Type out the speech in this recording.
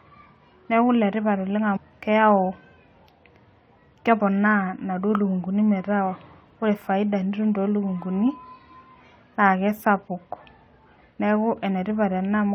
neaku letipat oleng keponaa naduo lukung'uni meetaa oree faida nitum toolukung'uni naake sapuk neaku enetipat oleng enaa amuu